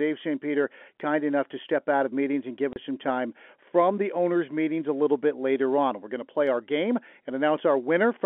Dave St. Peter, kind enough to step out of meetings and give us some time from the owners' meetings a little bit later on. We're going to play our game and announce our winner from